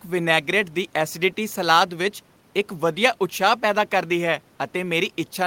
vinaigrette ਦੀ acidity ਸਲਾਦ ਵਿੱਚ ਇੱਕ ਵਧੀਆ ਉਤਸ਼ਾਹ ਪੈਦਾ ਕਰਦੀ ਹੈ ਅਤੇ ਮੇਰੀ ਇੱਛਾ